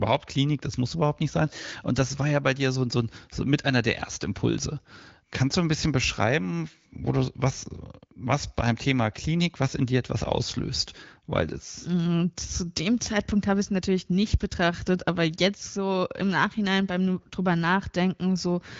überhaupt Klinik, das muss überhaupt nicht sein. Und das war ja bei dir so, so, so mit einer der Erstimpulse. Kannst du ein bisschen beschreiben, wo du, was, was beim Thema Klinik, was in dir etwas auslöst? Weil das mm, Zu dem Zeitpunkt habe ich es natürlich nicht betrachtet, aber jetzt so im Nachhinein beim drüber nachdenken, so,